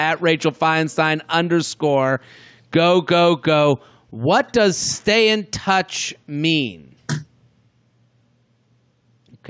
at Rachel Feinstein underscore. Go, go, go. What does stay in touch mean?